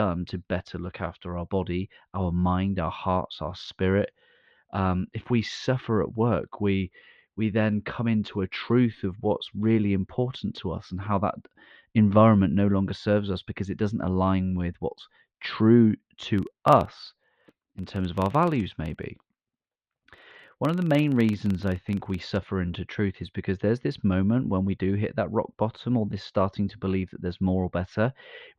done to better look after our body our mind our hearts our spirit um, if we suffer at work we we then come into a truth of what's really important to us and how that environment no longer serves us because it doesn't align with what's true to us in terms of our values, maybe. One of the main reasons I think we suffer into truth is because there's this moment when we do hit that rock bottom or this starting to believe that there's more or better,